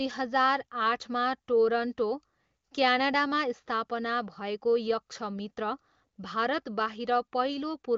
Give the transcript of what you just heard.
हजार आठमा टोरन्टो, क्यानडामा स्थापना भएको यक्षमित्र, भारतबाहिर पहिलो